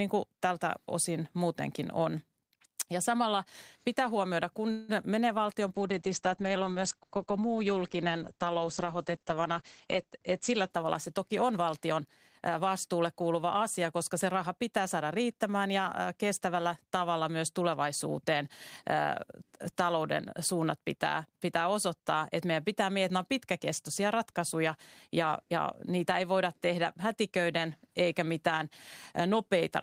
niin kuin tältä osin muutenkin on. Ja samalla pitää huomioida, kun menee valtion budjetista, että meillä on myös koko muu julkinen talous rahoitettavana, että, että sillä tavalla se toki on valtion vastuulle kuuluva asia, koska se raha pitää saada riittämään ja kestävällä tavalla myös tulevaisuuteen talouden suunnat pitää, pitää osoittaa. Että meidän pitää miettiä, että nämä on pitkäkestoisia ratkaisuja ja, ja niitä ei voida tehdä hätiköiden eikä mitään nopeita